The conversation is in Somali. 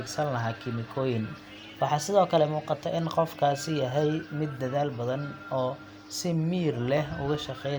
adeegsan lahaa kiimikooyin. Waxaa sidoo kale muuqata in qofkaasi yahay mid dadaal badan oo si miyir leh uga shaqaynaya